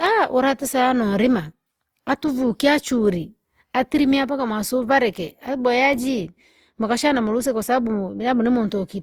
laa ulatisa norima. Atuvukya churi, atirimya mpaka mwasuvareka, ayiboya jii, mukashana mulusika kwasababu mu- binamu nimuntu